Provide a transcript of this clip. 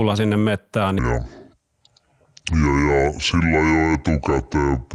sinne mettään. Ja, ja, ja sillä jo etukäteen